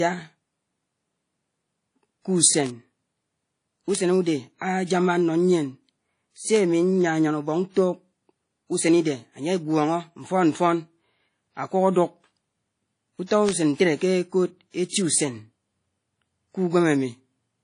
ñdá kùsén ùséídé ájámá áñnó ñyièn sémì ñyáyán ùbók ñtùùg ùsénídé ányé gwónó mfóón mfóón ákùk ádùk, ùtó ùsén ñtéré ké ékòd étiùsén kùwém ámì